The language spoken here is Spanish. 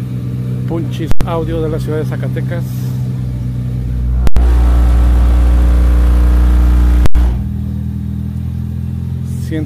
Punchis Audio de la ciudad de Zacatecas.